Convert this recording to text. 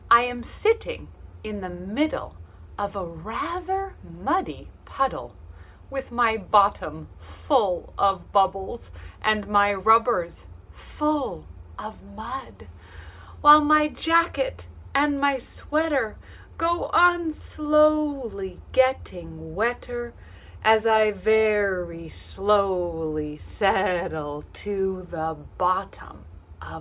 I am sitting in the middle of a rather muddy puddle with my bottom full of bubbles and my rubbers full of mud, while my jacket and my sweater go on slowly getting wetter as I very slowly settle to the bottom of